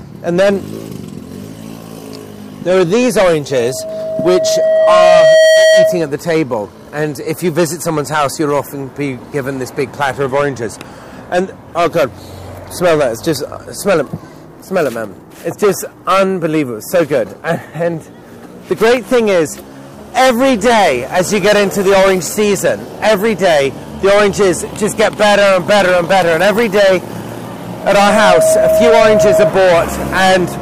And then there are these oranges which are for eating at the table. And if you visit someone's house, you'll often be given this big platter of oranges. And oh god, smell that! It's just uh, smell it, smell it, man. It's just unbelievable. So good. And the great thing is, every day as you get into the orange season, every day the oranges just get better and better and better. And every day at our house, a few oranges are bought and